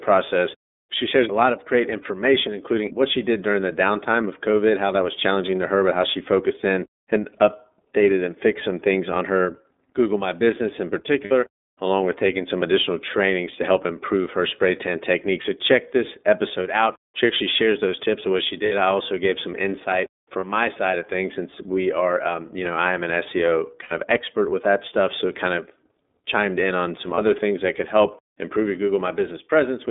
process. She shares a lot of great information, including what she did during the downtime of COVID, how that was challenging to her, but how she focused in and updated and fixed some things on her Google My Business in particular, along with taking some additional trainings to help improve her spray tan technique. So check this episode out. She actually shares those tips of what she did. I also gave some insight from my side of things since we are, um, you know, I am an SEO kind of expert with that stuff. So kind of chimed in on some other things that could help improve your Google My Business presence,